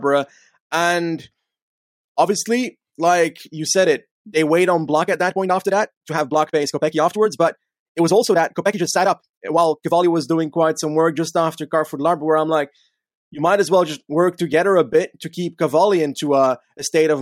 l'Arbre. And obviously, like you said it, they wait on Blaak at that point after that to have Blaak base Kopecky afterwards. But it was also that Kopecky just sat up while Cavalli was doing quite some work just after Carrefour de l'Arbre, where I'm like, you might as well just work together a bit to keep Cavalli into a, a, state of